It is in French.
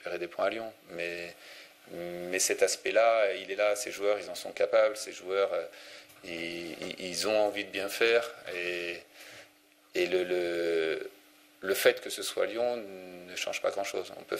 des points à Lyon, mais, mais cet aspect-là, il est là, ces joueurs, ils en sont capables, ces joueurs, euh, ils, ont envie de bien faire, et, et le le fait que ce soit Lyon ne change pas grand-chose. On peut